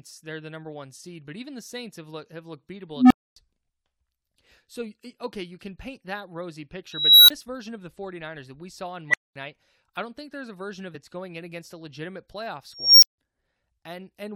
They're the number 1 seed, but even the Saints have looked have looked beatable So, okay, you can paint that rosy picture, this version of the 49ers that we saw on night, I don't think there's a version of that's going in against a legitimate playoff and and